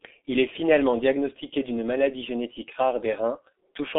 Il est finalement diagnostiqué d'une maladie génétique rare des reins, touchant